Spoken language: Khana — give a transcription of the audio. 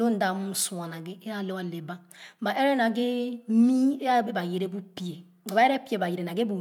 mda m sua naghe e alo ale ba ba ɛrɛ naghe mii e bee ba yaa na ghe bu